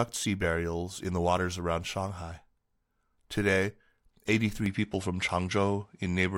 sea burials in the waters around Shanghai. Today, 83 people from Changzhou in neighboring